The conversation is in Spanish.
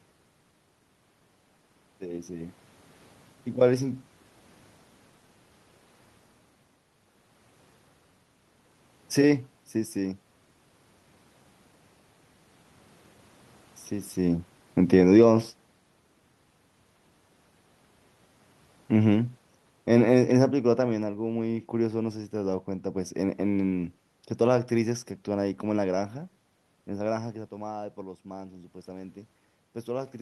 sí, sí. Igual es in- sí, sí, sí, sí, sí. Entiendo, Dios. Ujú. En, en- en esa película también algo muy curioso, no sé si te has dado cuenta, pues, en, en que todas las actrices que actúan ahí como en la granja, en esa granja que está tomada por los Manson supuestamente, pues todas las actrices